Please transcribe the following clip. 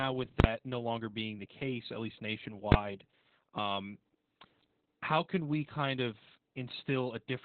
with that no longer being the case, at least nationwide, um, how can we kind of instill a different